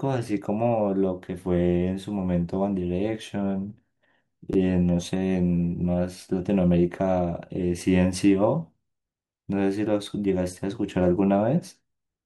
así como lo que fue en su momento One Direction, eh, no sé, en más Latinoamérica, eh, C N C O no sé si los llegaste a escuchar alguna vez.